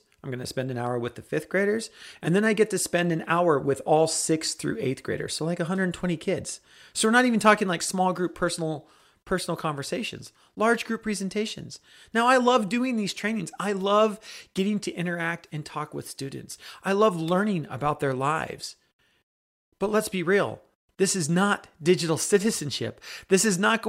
I'm going to spend an hour with the fifth graders. And then I get to spend an hour with all sixth through eighth graders. So like 120 kids. So we're not even talking like small group personal personal conversations, large group presentations. Now, I love doing these trainings. I love getting to interact and talk with students. I love learning about their lives. But let's be real this is not digital citizenship. This is not